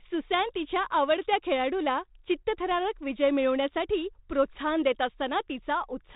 Susan तिच्या आवडत्या खेळाडूला चित्तथरारक विजय मिळवण्यासाठी प्रोत्साहन देत असताना तिचा